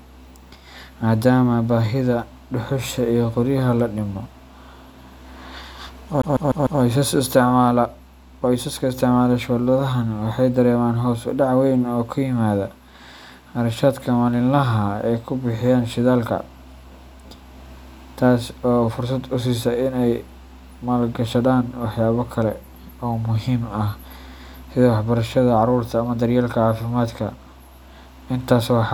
maadaama baahida dhuxusha iyo qoryaha la dhimo. Qoysaska isticmaala shooladahan waxay dareemaan hoos u dhac weyn oo ku yimaada kharashaadka maalinlaha ah ee ay ku bixiyaan shidaalka, taas oo fursad u siisa in ay maalgashadaan waxyaabo kale oo muhiim ah sida waxbarashada carruurta ama daryeelka caafimaadka. Intaa waxaa